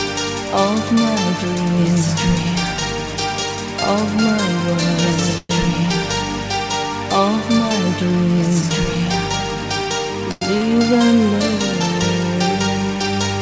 of my dream, it's a dream of my world.